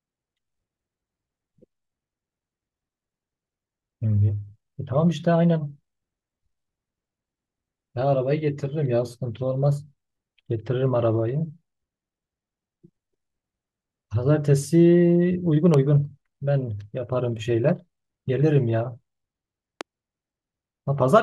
Hı hı. E tamam işte aynen. Ben arabayı getiririm ya sıkıntı olmaz. Getiririm arabayı. Pazartesi uygun uygun. Ben yaparım bir şeyler. Gelirim ya. Ha, pazar